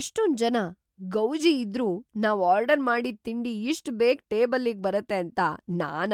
ಎಷ್ಟೊಂದ್‌ ಜನ, ಗೌಜಿ ಇದ್ರೂ ನಾವ್‌ ಆರ್ಡರ್‌ ಮಾಡಿದ್ ತಿಂಡಿ ಇಷ್ಟ್‌ ಬೇಗ ಟೇಬಲ್ಲಿಗ್‌ ಬರತ್ತೆ ಅಂತ ನಾನ್‌